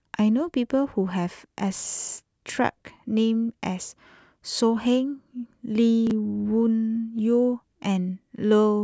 I know people who have as track name as So Heng Lee Wung Yew and Low